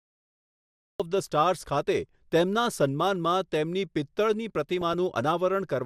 of the stars ખાતે તેમના સન્માનમાં તેમની પિત્તળની પ્રતિમાનું અનાવરણ